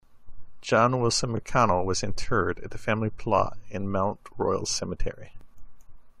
John Wilson McConnell was interred in the family plot at Mount Royal Cemetery.